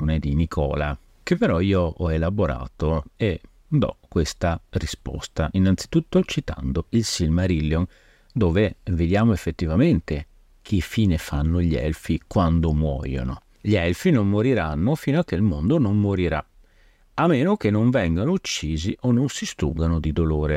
di Nicola, che però io ho elaborato e do questa risposta, innanzitutto citando il Silmarillion, dove vediamo effettivamente che fine fanno gli elfi quando muoiono. Gli elfi non moriranno fino a che il mondo non morirà a meno che non vengano uccisi o non si struggano di dolore,